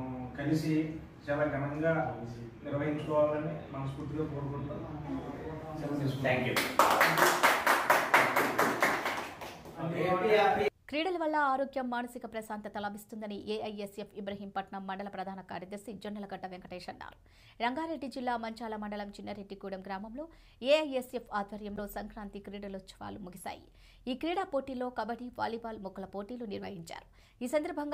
కలిసి చాలా ఘనంగా నిర్వహించుకోవాలని మనస్ఫూర్తిగా కోరుకుంటున్నాం థ్యాంక్ యూ క్రీడల వల్ల ఆరోగ్యం మానసిక ప్రశాంతత లభిస్తుందని ఏఐఎస్ఎఫ్ ఇబ్రహీంపట్నం మండల ప్రధాన కార్యదర్శి జొన్నలగడ్డ వెంకటేష్ అన్నారు రంగారెడ్డి జిల్లా మంచాల మండలం చిన్నరెడ్డిగూడెం గ్రామంలో ఏఐఎస్ఎఫ్ ఆధ్వర్యంలో సంక్రాంతి క్రీడలోత్సవాలు ముగిశాయి ఈ క్రీడా పోటీల్లో కబడ్డీ వాలీబాల్ మొక్కల పోటీలు నిర్వహించారు ఈ సందర్భంగా